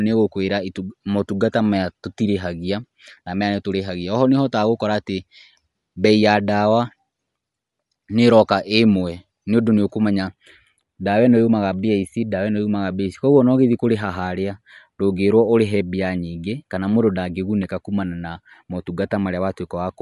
nĩ ĩgũkwĩra motungata maya tũtirĩhagia na maya nĩtũrĩhagia, oho nĩ ũhotaga gũkora atĩ mbei ya ndawa nĩ ĩroka ĩ ĩmwe , nĩ ũndũ nĩ ũkũmenya ndawa ĩno yumaga mbia ici, ndawa ĩno yumaga mbia ici, kũgwo ona ũgĩthiĩ kũrĩha harĩa ndũngĩĩrwo ũrĩhe mbia nyingĩ , kana mũndũ ndangĩgunĩka kumana na motungata marĩa watwĩka wa